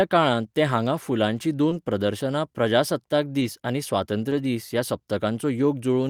काळांत ते हांगा फुलांची दोन प्रदर्शनां प्रजासत्ताक दीस आनी स्वातंत्र्य दीस ह्या सप्तकांचो योग जुळोवन